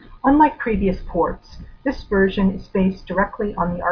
Unlike previous ports, this version is based directly on the